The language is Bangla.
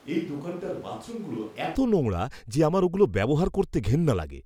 এই দোকানটার বাথরুমগুলো এতো নোংরা যে আমার ওগুলো ব্যবহার করতে ঘেন্না লাগে!